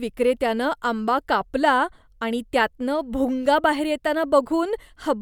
विक्रेत्यानं आंबा कापला आणि त्यातनं भुंगा बाहेर येताना बघून